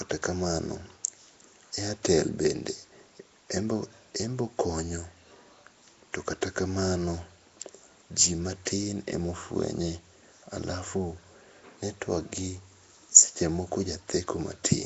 kata kamano airtel bende en be okonyo to kata kamano, ji matin ema ofwenye alafu network ne seche moko ja theko matin